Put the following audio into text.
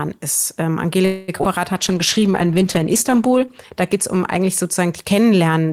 ist. Ähm, Angelika Overath hat schon geschrieben, Ein Winter in Istanbul. Da geht es um eigentlich sozusagen die Kennenlernen,